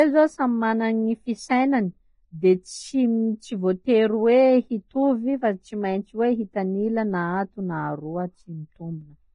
zô samy mana gny fisainany de tsy tsy voatery hoe fa tsy maintsy hoe hitanila na ato na aroa tsy mitombona.